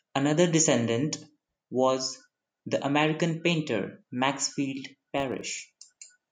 Another descendant was the American painter Maxfield Parrish.